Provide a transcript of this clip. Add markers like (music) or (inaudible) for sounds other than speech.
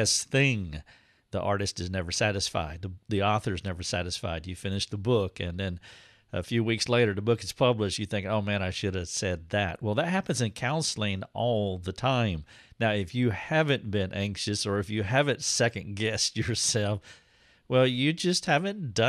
best thing? The artist is never satisfied. The, the author is never satisfied. You finish the book and then a few weeks later the book is published you think oh man i should have said that well that happens in counseling all the time now if you haven't been anxious or if you haven't second guessed (laughs) yourself well you just haven't done